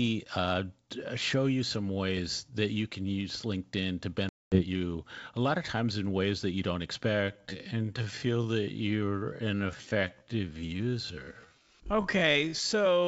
Uh, uh, show you some ways that you can use LinkedIn to benefit you a lot of times in ways that you don't expect and to feel that you're an effective user. Okay, so